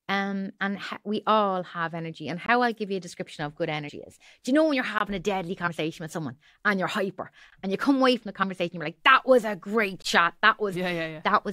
um, and ha- we all have energy. And how I'll give you a description of good energy is do you know when you're having a deadly conversation with someone and you're hyper and you come away from the conversation, you're like, that was a great shot. That was yeah, yeah, yeah. that was